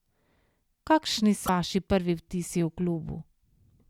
Kakšni vaši prvi vtisi o klubu?